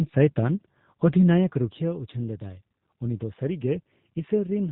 ᱥᱟᱭᱛᱟᱱᱼᱚᱫᱷᱤᱱᱟᱭᱚᱠ ᱨᱩᱠᱷᱤᱭᱟᱹ ᱩᱪᱷᱟᱹᱱ ᱞᱮᱫᱟᱭ, ᱩᱱᱤ ᱫᱚ ᱥᱟᱹᱨᱤ ᱜᱮ ᱤᱥᱚᱨ ᱨᱮᱱ